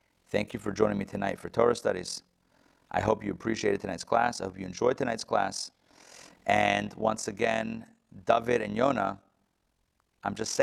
Thank you for joining me tonight for Torah studies. I hope you appreciated tonight's class. I hope you enjoyed tonight's class. And once again, David and Yona, I'm just